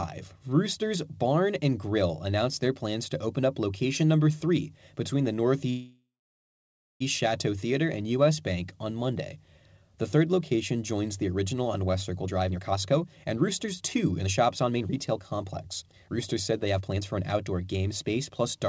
Drive. Roosters Barn and Grill announced their plans to open up location number three between the Northeast Chateau Theater and U.S. Bank on Monday. The third location joins the original on West Circle Drive near Costco and Roosters 2 in the Shops on Main retail complex. Roosters said they have plans for an outdoor game space plus